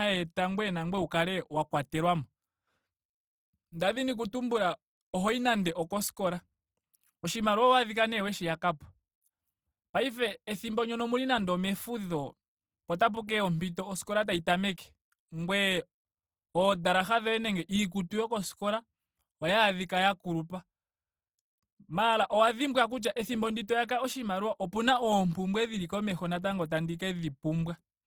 hayi eta ngweye nangweye wu kale wa kwatelwamo. Nda dhini oku tumbula ohoyi nande okoskola. oshimaliwa owaadhika nee weshi yaka po. paife ethimbo ndyono omuli nando omefudho mpo ota keya ompito oskola tayi tameke. ngweye oondalaha dhoye nenge iikutu yokoskola oyaadhika ya kulupa. maara owa dhimbwa kutya ethimbo ndi to yaka oshimaliwa opena oompumbwe dhili komeho natango tandi ke dhi pumbwa.